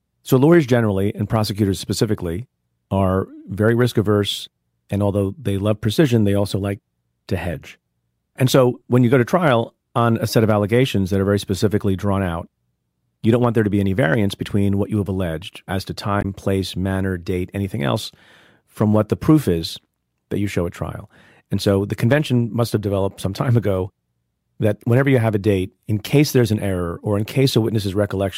So lawyers generally and prosecutors specifically are very risk averse, and although they love precision, they also like to hedge. And so when you go to trial on a set of allegations that are very specifically drawn out, you don't want there to be any variance between what you have alleged as to time, place, manner, date, anything else from what the proof is that you show at trial. And so the convention must have developed some time ago that whenever you have a date, in case there's an error or in case a witness's recollection